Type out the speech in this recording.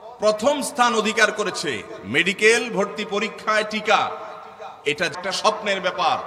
প্রথম স্থান অধিকার করেছে মেডিকেল ভর্তি পরীক্ষায় টিকা এটা একটা স্বপ্নের ব্যাপার